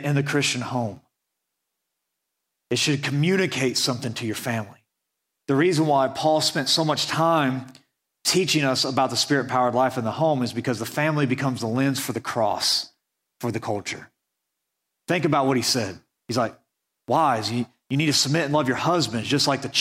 in the Christian home. It should communicate something to your family. The reason why Paul spent so much time teaching us about the spirit powered life in the home is because the family becomes the lens for the cross, for the culture. Think about what he said. He's like, Wives, you, you need to submit and love your husbands, just like the